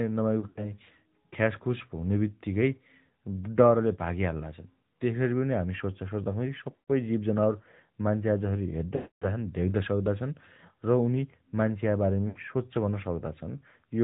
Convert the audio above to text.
नमाइको काहीँ ख्यासखुस हुने बित्तीकै डरले भागिहाल्ला छन् । त्यसरी पनि हामी सोच्च सक्दा छौँ की सप्पै जीव जनावर मान्छ्या जसरी हेद्द छन् । धेग्द सक्ता छन् । र, उनी मान्छ्या बारेमी सोच्च पन सक्ता छन् । यो